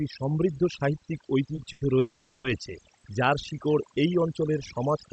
সমৃদ্ধ সাহিত্যিক ঐতিহ্য রয়েছে যার শিকড় এই অঞ্চলের সমাজতাত্বিক